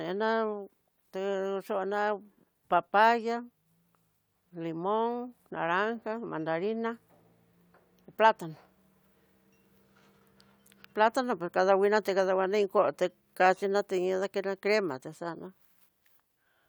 xhina, te xhona papaya, limón, naranja, mandarina, platano, plano te kadanguina te kadanguana koité kaxhina takena crema ta xana